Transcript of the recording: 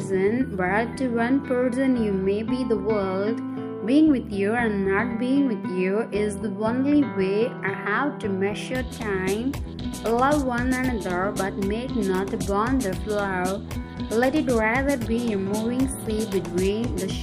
person, but to one person you may be the world. Being with you and not being with you is the only way I have to measure time. Love one another but make not a bond of love let it rather be a moving sea between the